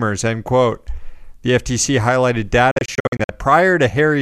end quote. The FTC highlighted data showing that prior to Harry's